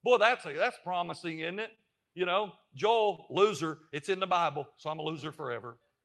Boy, that's, a, that's promising, isn't it? You know, Joel, loser, it's in the Bible, so I'm a loser forever.